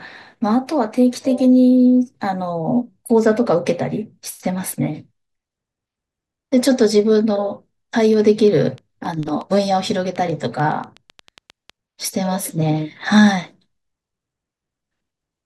まあ、あとは定期的に、あの、講座とか受けたりしてますね。で、ちょっと自分の対応できる、あの、分野を広げたりとかしてますね。はい。